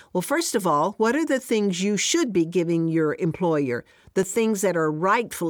Well, first of all, what are the things you should be giving your employer, the things that are rightfully